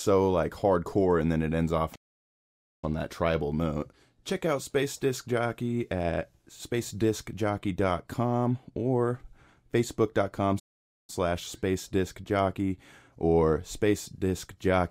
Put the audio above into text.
so like hardcore and then it ends off on that tribal note. Check out Space Disc Jockey at spacediscjockey.com or facebook.com slash spacediscjockey or